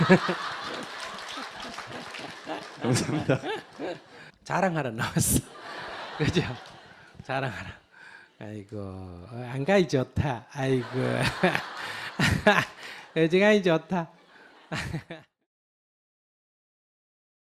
감사합니다. 자랑하러 나왔어. 그죠? 자랑하러. 아이고 어, 안가이 좋다. 아이고 어지간히 좋다.